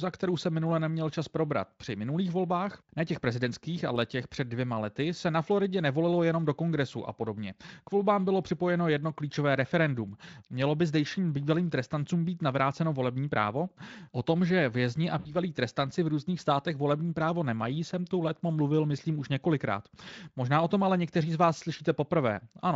kterou se minule neměl čas probrat. Při minulých volbách, ne těch prezidentských, ale těch před dvěma lety, se na Floridě nevolilo jenom do kongresu a podobně. K volbám bylo připojeno jedno klíčové referendum. Mělo by zdejším bývalým trestancům být navráceno volební právo? O tom, že vězni a bývalí trestanci v různých státech volební právo nemají, jsem tu letmo mluvil, myslím, už několikrát. Možná o tom ale někteří z vás slyšíte poprvé. Ano,